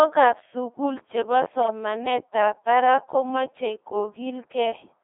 Lagookab sugul chebo somanetab barak komechei kogilgei